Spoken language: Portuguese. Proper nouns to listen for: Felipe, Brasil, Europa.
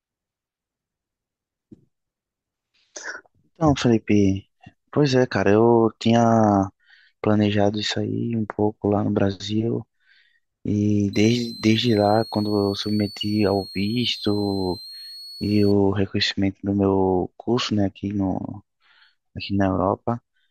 Então, Felipe, pois é, cara, eu tinha planejado isso aí um pouco lá no Brasil e desde, desde lá, quando eu submeti ao visto e o reconhecimento do meu curso, né, aqui no, aqui na Europa,